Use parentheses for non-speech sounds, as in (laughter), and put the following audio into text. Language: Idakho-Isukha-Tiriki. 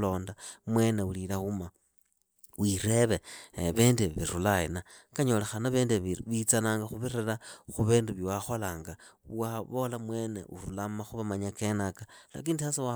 khulonda mwene uliilauma, wiireve (hesitation) vinduivi virula hena. Akanyolekhana vinduivi viitsa khuvirila khu vindu vya waakholanga. Waavola mwene urulaa mmakhuva manya kenaka lakini sasa